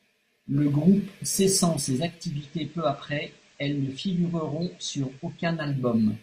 Le groupe cessant ses activités peu après, elles ne figureront sur aucun album.